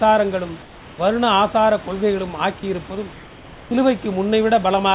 விசாரங்களும் வருண ஆசார கொள்கைகளும் ஆக்கியிருப்பதும் சிலுவைக்கு முன்னைவிட பலமாக